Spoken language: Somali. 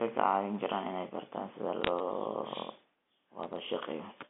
ka caawin karaan inay bartaan sida loo wada shaqeeyo.